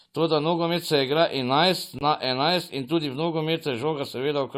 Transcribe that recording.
Toda nogomet se igra enajst na enajst in tudi v nogometu je žoga seveda